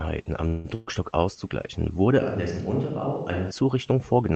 am Druckstock auszugleichen, wurde an dessen Unterbau eine Zurichtung vorgenommen.